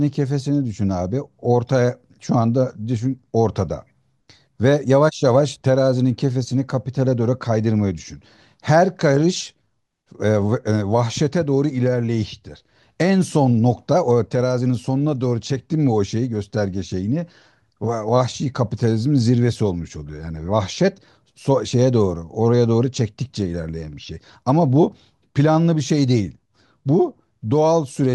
kefesini düşün abi. Ortaya şu anda düşün ortada. Ve yavaş yavaş terazinin kefesini kapitale doğru kaydırmayı düşün. Her karış e, e, vahşete doğru ilerleyiştir. En son nokta o terazinin sonuna doğru çektin mi o şeyi gösterge şeyini va- vahşi kapitalizmin zirvesi olmuş oluyor. Yani vahşet so- şeye doğru, oraya doğru çektikçe ilerleyen bir şey. Ama bu planlı bir şey değil. Bu doğal